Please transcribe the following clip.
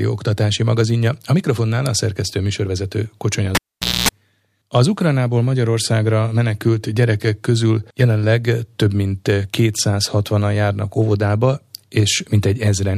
oktatási magazinja, a mikrofonnál a szerkesztő műsorvezető Kocsonya Az Ukrajnából Magyarországra menekült gyerekek közül jelenleg több mint 260-an járnak óvodába, és mintegy ezren